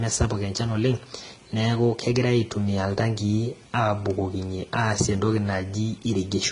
nemesapuk enchan oleng neaku kegira abukoki iltangii aasie entoki naji